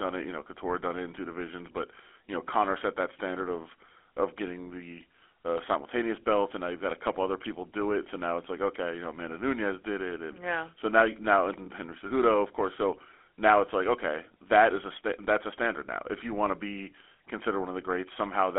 done it, you know, Couture had done it in two divisions, but you know, Conor set that standard of of getting the uh, simultaneous belts, and now you've got a couple other people do it. So now it's like, okay, you know, Amanda Nunes did it, and yeah. so now now and Henry Cejudo, of course. So now it's like, okay, that is a that's a standard now. If you want to be considered one of the greats, somehow